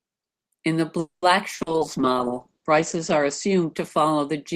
In the Black-Scholes model, prices are assumed to follow the